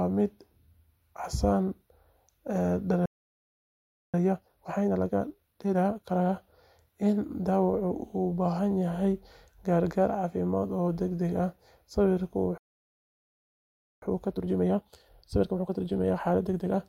mid casaan oo dalinyara, waxaana laga in dwacu uu ubahan yahay gargaar cafimaad oo dagdag ah, sawirku wuxuu katurjumayaa xalad dagdag